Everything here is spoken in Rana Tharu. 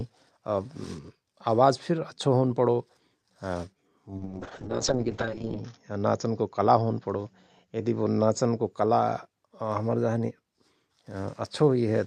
आवाज फिर अच्छो होन पडो । नाचन के ताहिँ नाचनको कला होन पडो । यदि बो नाचनको कला हमर जहनी अच्छो हुइहय